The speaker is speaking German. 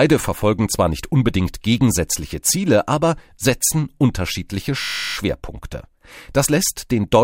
Beide verfolgen zwar nicht unbedingt gegensätzliche Ziele, aber setzen unterschiedliche Schwerpunkte. Das lässt den